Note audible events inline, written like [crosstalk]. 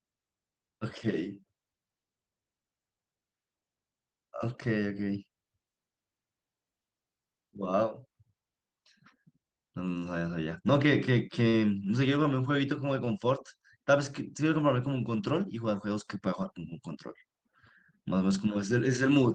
[laughs] Ok, ok, ok. Wow. No, no sabía, no sabía. No, que, que, que, no sé, quiero comprarme un jueguito como de confort. Tal vez que, quiero comprarme como un control y jugar juegos que pueda jugar con un control. Más o menos como ese es el, ese es el mood.